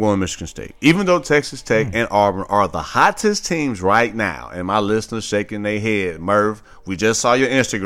going Michigan State. Even though Texas Tech mm. and Auburn are the hottest teams right now, and my listeners shaking their head, Murph, we just saw your Instagram.